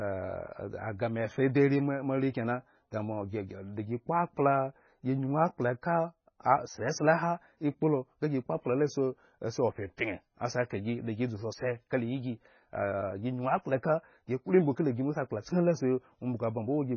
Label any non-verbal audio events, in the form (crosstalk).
(hesitation) agah me fa ediri moare kene, da moh gege dagi kpo akla, gi ŋyuŋ akpla eka ah esele ahan ekpolala si opyapyan asi kagi da gi dzu tsotso kala gi. mbo si akplacken lasi umbugu oba mbo, oba gi